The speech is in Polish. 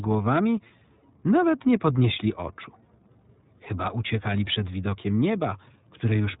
głowami, nawet nie podnieśli oczu. Chyba uciekali przed widokiem nieba, które już